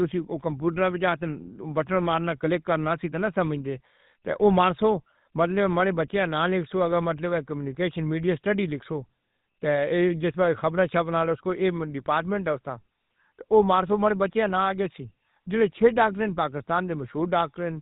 نیں۔ Computer button مارنا کلک کرنا سیکھنا سمجھدے تو مار دو مطلب ساڈے بچے نا لکھ سو اگر مطلب کمیونیکیشن میڈیا سٹڈی لکھ سو تو ایہ خبراں چھپنا لوگاں کو ایہ ڈیپارٹمنٹ اے اُسدا تو اوہ مار اُتو مر۔ بچے نا اگے تو جو چھ ڈاکٹر پاکستان دے مشہور ڈاکٹر نیں۔